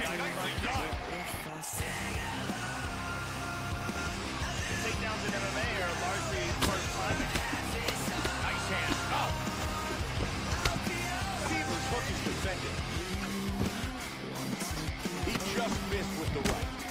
nicely done. takedowns in MMA are largely part of timing. Nice hand. Oh! Beaver's hook is defended just missed with the right.